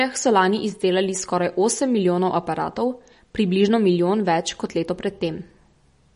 so lani izdelali skoraj osem milijonov aparatov, približno milijon več kot leto pred tem.